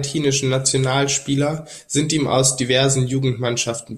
argentinischen Nationalspieler sind ihm aus diversen Jugendmannschaften